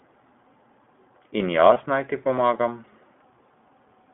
In jaz naj ti pomagam?